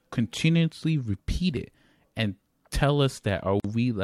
continuously repeat it and tell us that are we